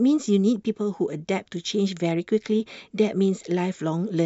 means you need people who adapt to change very quickly that means lifelong